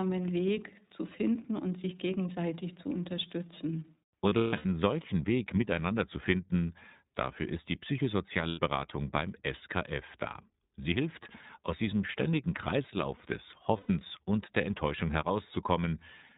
Weg zu finden und sich gegenseitig zu unterstützen. Und um einen solchen Weg miteinander zu finden, dafür ist die psychosoziale Beratung beim SKF da. Sie hilft, aus diesem ständigen Kreislauf des Hoffens und der Enttäuschung herauszukommen,